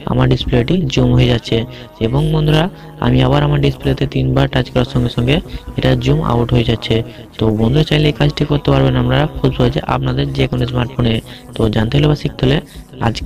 আমার ডিসপ্লেটি জুম হয়ে যাচ্ছে এবং বন্ধুরা আমি আবার আমার ডিসপ্লেতে তিনবার টাচ করার সঙ্গে সঙ্গে এটা জুম আউট হয়ে যাচ্ছে তো বন্ধুরা চাইলে এই কাজটি করতে পারবেন আমরা খুব সহজে আপনাদের যে কোনো স্মার্টফোনে তো জানতে হলে বা শিখতে হলে আজকের